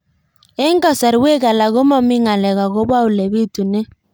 Eng' kasarwek alak ko mami ng'alek akopo ole pitunee